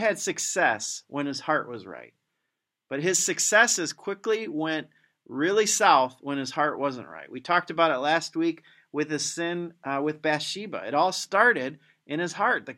had success when his heart was right, but his successes quickly went really south when his heart wasn't right. We talked about it last week with his sin uh, with Bathsheba. It all started in his heart. The